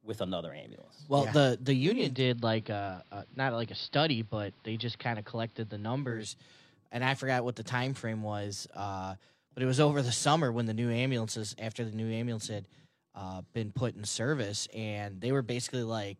with another ambulance. Well, yeah. the the union did like a, a not like a study, but they just kind of collected the numbers, and I forgot what the time frame was. Uh, but it was over the summer when the new ambulances, after the new ambulance had uh, been put in service, and they were basically like,